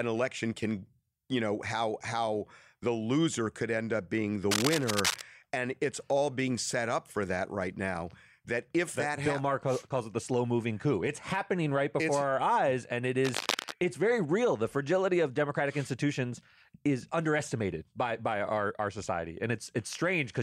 an election can you know how how the loser could end up being the winner and it's all being set up for that right now that if that, that Bill Maher calls it the slow moving coup. It's happening right before our eyes, and it is it's very real. The fragility of democratic institutions is underestimated by by our, our society, and it's it's strange because